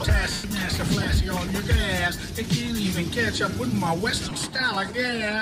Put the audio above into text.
tasky, nasty, flashy on your gas. They can't even catch up with my western style, I guess.